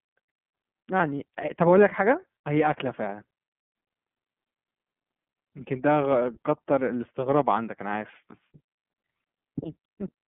يعني إيه، طب اقول لك حاجة هي أكلة فعلا يمكن ده غ- كتر الاستغراب عندك انا عارف بس